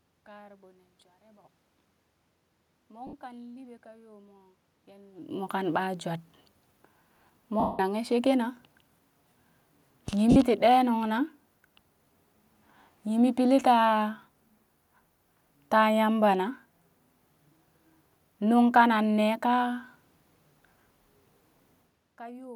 ka aara ɓoo nee jware ɓoo, mon kan liɓe ka yoomoo yan mo kan ɓaa jwat, mo nanghe sheke na yimi tii ɗe nuŋ na, yimi pili taa taa yamba na nuŋ kana nee ka ka yo